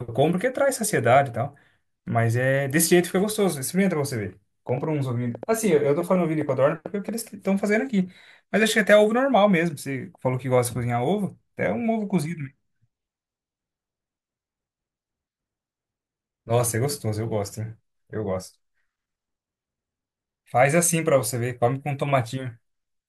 compro porque traz saciedade e tal. Mas é desse jeito fica gostoso. Experimenta pra você ver. Compra uns ovinhos. Assim, eu, eu tô falando ovinho de codorna porque é o que eles estão fazendo aqui. Mas acho que até ovo normal mesmo. Você falou que gosta de cozinhar ovo. Até um ovo cozido. Nossa, é gostoso. Eu gosto, hein? Eu gosto. Faz assim pra você ver. Come com tomatinho.